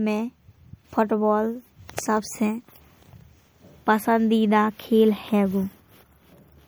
में फ़ुटबॉल सबसे पसंदीदा खेल हैंगो।